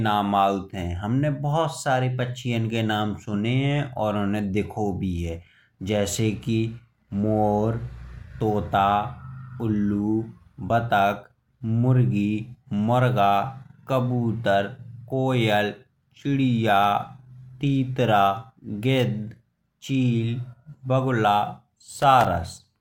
नाम आऊत हैं। हमने भूत सारे पक्षियाँ के बारे में सुनो हैं और उन्हें देखो भी हैं। जैसे कि मोर, तोता, उल्लू, बतख, मुर्गी, मुर्गा, कबूतर। कोयल, चिड़िया, टेटरा, गिद्ध, चील, बगुला, सारस।